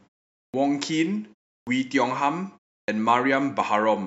Wong Keen Oei Tiong Ham and Mariam Baharom